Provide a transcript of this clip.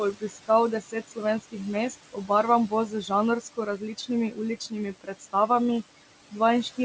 obiskal deset slovenskih mest, obarvan bo z žanrsko različnimi uličnimi predstavami